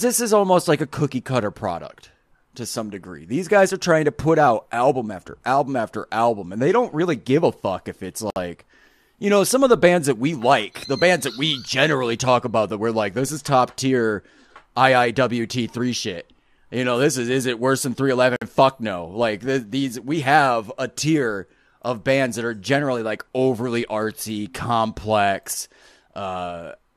this is almost like a cookie cutter product to some degree. These guys are trying to put out album after album after album, and they don't really give a fuck if it's like, you know, some of the bands that we like, the bands that we generally talk about that we're like, this is top tier IIWT3 shit. You know, this is, is it worse than 311? Fuck no. Like, these, we have a tier of bands that are generally like overly artsy, complex, uh,